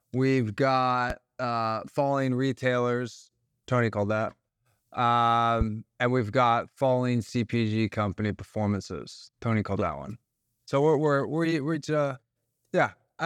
We've got uh, falling retailers. Tony called that. Um, and we've got falling CPG company performances. Tony called that one. So we're we're we're, we're uh, yeah.